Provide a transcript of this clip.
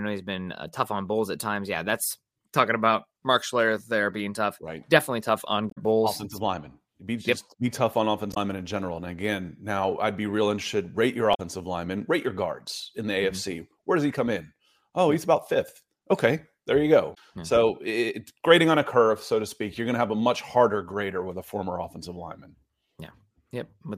know he's been uh, tough on Bolles at times. Yeah, that's talking about Mark Schlereth there being tough. Right. Definitely tough on Bolles. Offensive lineman. Be just yep. be tough on offensive linemen in general. And again, now I'd be real interested. Rate your offensive linemen. Rate your guards in the mm-hmm. AFC. Where does he come in? Oh, he's about fifth. Okay, there you go. Mm-hmm. So it, grading on a curve, so to speak, you're going to have a much harder grader with a former offensive lineman. Yeah. Yep.